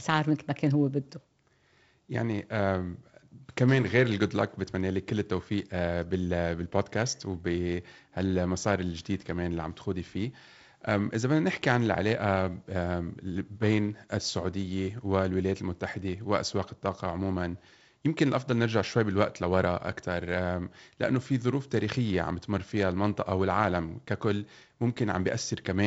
الاسعار مثل ما كان هو بده يعني كمان غير الجود لك بتمنى لك كل التوفيق آه، بالبودكاست وبهالمسار الجديد كمان اللي عم تخوضي فيه إذا بدنا نحكي عن العلاقة بين السعودية والولايات المتحدة وأسواق الطاقة عموما يمكن الافضل نرجع شوي بالوقت لورا اكثر لانه في ظروف تاريخيه عم تمر فيها المنطقه والعالم ككل ممكن عم بياثر كمان